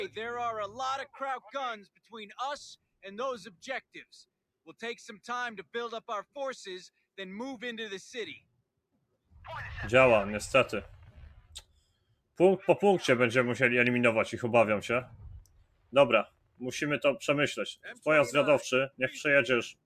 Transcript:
research. there are a lot of Kraut guns between us and those objectives. We'll take some time to build up our forces, then move into the city. Działa, niestety. Punkt po punkcie będziemy musieli eliminować ich, obawiam się. Dobra, musimy to przemyśleć. Pojazd zwiadowczy, niech przejedziesz.